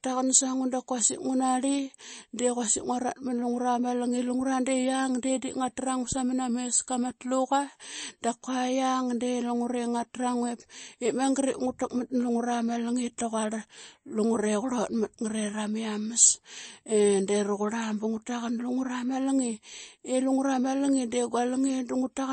taqan sanqua, da quasik ngunari, de quasik nguarat mnlungra malngi. Lungra de yiang de dii ngatra ngna samna mesk matlu qa da qua yiang de ngatrangua ip mangat ingntak mat nlungra malngi taqua lungre qrot matngrera miams. E de roqrla bngua taqan nlungra malngi elungra malngi de ngua lingie dngua taqan